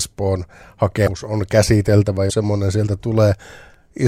Espoon hakemus on käsiteltävä, jos semmoinen sieltä tulee. Ja